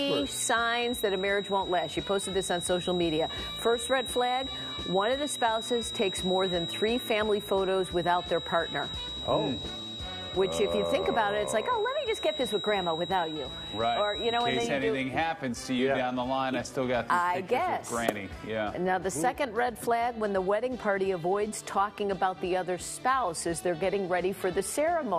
signs that a marriage won't last. She posted this on social media. First red flag one of the spouses takes more than three family photos without their partner. Oh. Which, if you think about it, it's like, oh, just get this with grandma without you. Right. Or, you know, in case anything do, happens to you yeah. down the line, I still got these I guess. Granny. Yeah. Now, the Ooh. second red flag when the wedding party avoids talking about the other spouse as they're getting ready for the ceremony,